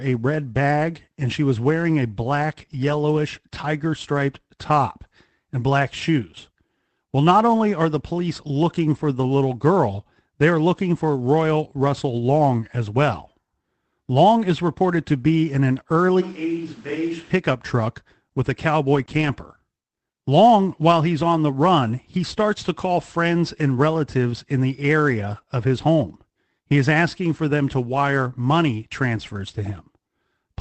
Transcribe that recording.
a red bag, and she was wearing a black, yellowish, tiger striped top and black shoes. Well, not only are the police looking for the little girl, they are looking for Royal Russell Long as well. Long is reported to be in an early 80s beige pickup truck with a cowboy camper. Long, while he's on the run, he starts to call friends and relatives in the area of his home. He is asking for them to wire money transfers to him.